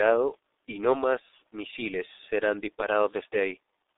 liberado y no más misiles serán disparados desde ahí.